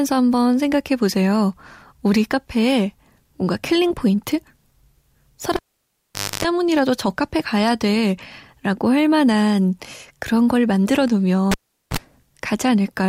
한번 생각해 보세요. 우리 카페에 뭔가 킬링 포인트? 사람들이 때문이라도 저 카페 가야 돼라고 할 만한 그런 걸 만들어 놓으면 가지 않을까요?